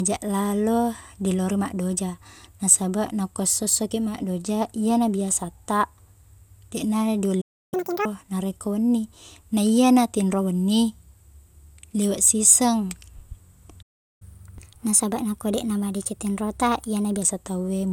ajaq lalo dilorong maddoja nasaba nako essossoki maddoja iyena biasatta deqna diulle matinro narekko wenni naiyena tinro wenni liweq siseng nasabaq nako deqna madeceng tinrota iyena biasa tau e